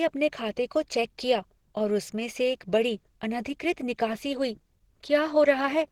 अपने खाते को चेक किया और उसमें से एक बड़ी, अनधिकृत निकासी हुई। क्या हो रहा है?